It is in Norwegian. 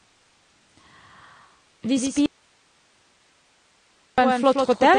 vi spis en flott hotell.